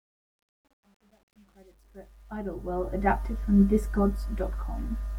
Writing and production credits for "Idlewild" adapted from Discogs dot com.